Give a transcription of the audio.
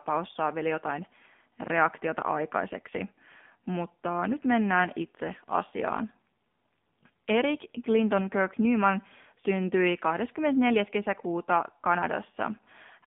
tapaus saa vielä jotain reaktiota aikaiseksi. Mutta nyt mennään itse asiaan. Eric Clinton Kirk Newman syntyi 24. kesäkuuta Kanadassa.